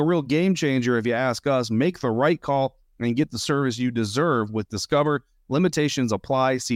a real game changer if you ask us. Make the right call and get the service you deserve with Discover. Limitations apply. See